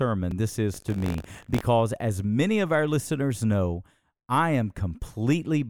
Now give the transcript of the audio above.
sermon this is to me, because as many of our listeners know, I am completely